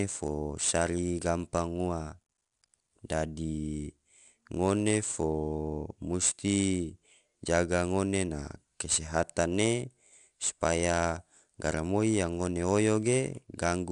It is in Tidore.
fo sari gampang ua. Dadi ngone fo musti jaga ngone na kesehatan ne, supaya garamaoi yang ngone oyo ge ganggu